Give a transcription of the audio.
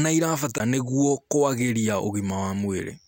irabatara njaa nĩguo kuagirĩa ũgima wa mwĩrĩ